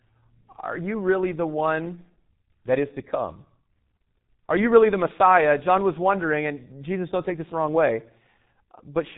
are you really the one that is to come? Are you really the Messiah? John was wondering, and Jesus, don't take this the wrong way, but should